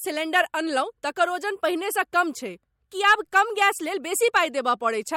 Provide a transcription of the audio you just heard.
Cylinder अनलहुँ तकर ओजन पहिनेसँ कम छैक। की आब कम गैस लेल बेसी पाइ देबय पड़ैत